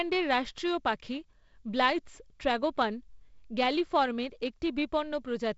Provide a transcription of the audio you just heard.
রাষ্ট্রীয় পাখি Blyth's tragopan, গ্যালিফর্মের একটি বিপন্ন প্রজাতি।